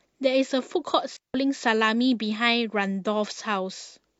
there is a food court selling Salami behind Randolph's house